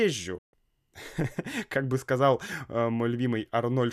езжу. как бы сказал э, мой любимый Арнольд